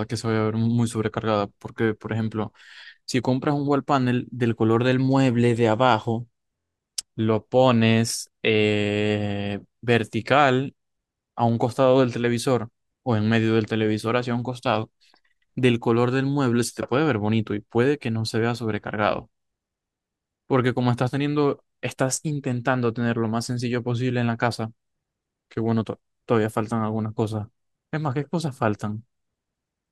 que se vaya a ver muy sobrecargada, porque, por ejemplo, si compras un wall panel del color del mueble de abajo, lo pones eh, vertical a un costado del televisor o en medio del televisor hacia un costado, del color del mueble se te puede ver bonito y puede que no se vea sobrecargado, porque como estás teniendo, estás intentando tener lo más sencillo posible en la casa, que bueno, to- todavía faltan algunas cosas. Es más, ¿qué cosas faltan?